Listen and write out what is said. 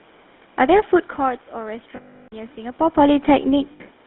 are there food courts or restaurants near Singapore Polytechnic